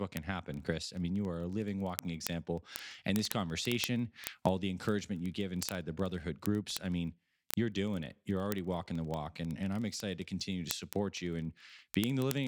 what can happen, Chris. I mean, you are a living, walking example. And this conversation, all the encouragement you give inside the brotherhood groups, I mean, you're doing it. You're already walking the walk. And, and I'm excited to continue to support you and being the living